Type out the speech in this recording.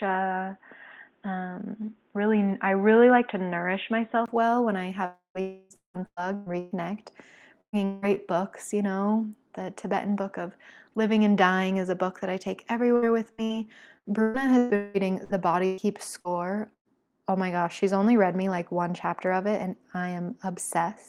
Um, really, I really like to nourish myself well when I have to unplug and reconnect. Bringing great books, you know, the Tibetan book of Living and Dying is a book that I take everywhere with me. Bruna has been reading The Body Keeps Score oh my gosh, she's only read me like one chapter of it and I am obsessed.